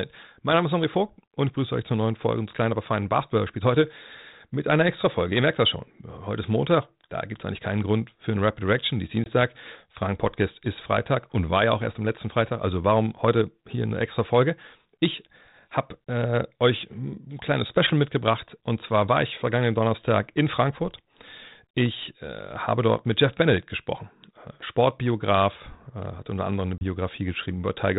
Mein Name ist André Vogt und ich grüße euch zur neuen Folge unseres kleinen, aber feinen Basketball-Spiels heute mit einer Extra-Folge. Ihr merkt das schon. Heute ist Montag, da gibt es eigentlich keinen Grund für eine Rapid Reaction. Die ist Dienstag, Fragen-Podcast ist Freitag und war ja auch erst am letzten Freitag. Also warum heute hier eine Extra-Folge? Ich habe äh, euch ein kleines Special mitgebracht und zwar war ich vergangenen Donnerstag in Frankfurt ich äh, habe dort mit Jeff Benedict gesprochen, äh, Sportbiograf, äh, hat unter anderem eine Biografie geschrieben über Tiger